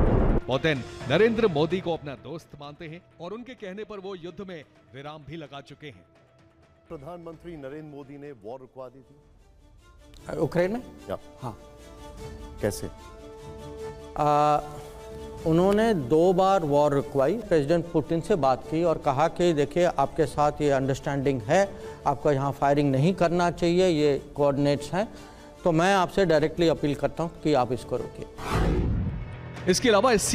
Putin Narendra Modi को अपना दोस्त मानते हैं और उनके कहने पर वो युद्ध में विराम भी लगा चुके हैं प्रधानमंत्री नरेंद्र मोदी ने वॉर रुकवा दी थी यूक्रेन में या हाँ कैसे आ, उन्होंने दो बार वॉर रुकवाई प्रेसिडेंट पुतिन से बात की और कहा कि देखिए आपके साथ ये अंडरस्टैंडिंग है आपको यहाँ फायरिंग नहीं करना चाहिए ये कोऑर्डिनेट्स हैं तो मैं आपसे डायरेक्टली अपील करता हूँ कि आप इसको रोकिए इसके अलावा एस